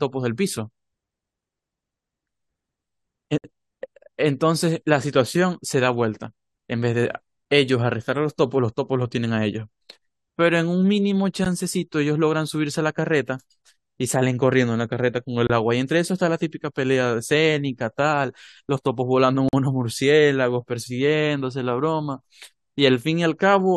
topos del piso. E- Entonces la situación se da vuelta. En vez de ellos arrestar a los topos, los topos los tienen a ellos. Pero en un mínimo chancecito ellos logran subirse a la carreta y salen corriendo en la carreta con el agua. Y entre eso está la típica pelea escénica, tal, los topos volando en unos murciélagos, persiguiéndose la broma. Y al fin y al cabo